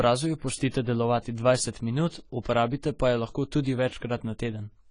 obrazu jo pustite delovati dvajset minut, uporabite pa jo lahko tudi večkrat na teden.